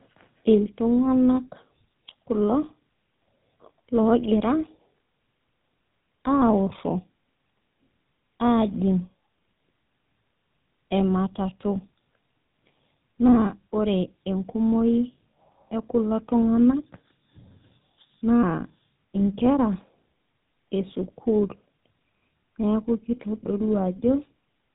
Iltunganak kulo logira aoro esimu ajing ematatu na ore enkumoi ekulo tunganak nankera esukul na kitadolu ako